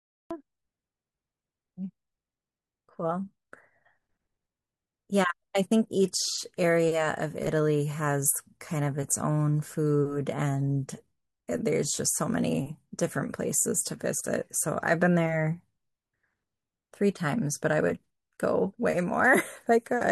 Oh, Cool. Yeah, I think each area of Italy has kind of its own food and there's just so many different places to visit. So I've been there three times, but I would go way more if I could.